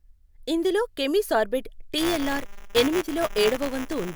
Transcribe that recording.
ఇందులో కెమిసార్బెడ్ టిఎల్ఆర్ ఎనిమిది లో ఏడవ వంతు